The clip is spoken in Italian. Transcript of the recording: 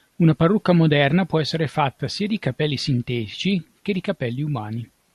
Una parrucca moderna può essere fatta sia di "capelli" sintetici che di capelli umani.